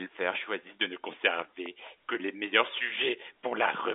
éleveurs choisissent de ne conserver que les meilleurs sujets pour la